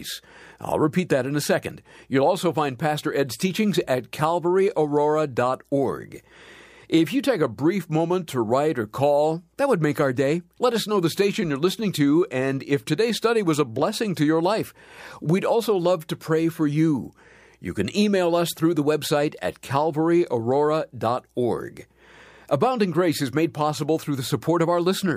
I'll repeat that in a second. You'll also find Pastor Ed's teachings at calvaryaurora.org. If you take a brief moment to write or call, that would make our day. Let us know the station you're listening to and if today's study was a blessing to your life. We'd also love to pray for you. You can email us through the website at calvaryaurora.org. Abounding Grace is made possible through the support of our listeners.